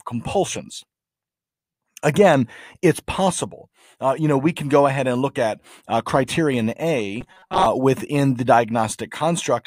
compulsions. Again, it's possible uh, you know, we can go ahead and look at uh, criterion A uh, within the diagnostic construct